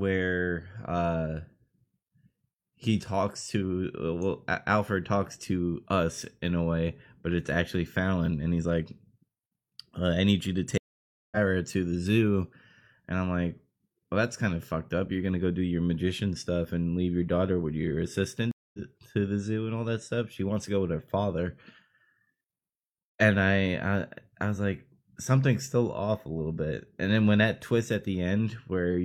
where uh, he talks to uh, well alfred talks to us in a way but it's actually fallon and he's like uh, i need you to take sarah to the zoo and i'm like well that's kind of fucked up you're gonna go do your magician stuff and leave your daughter with your assistant to, to the zoo and all that stuff she wants to go with her father and I, I i was like something's still off a little bit. And then when that twist at the end, where you